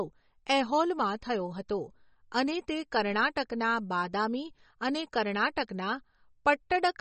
ઐહોલમાં થયો હતો અને તે કર્ણાટકના બાદામી અને કર્ણાટકના પટ્ટડકાલમાં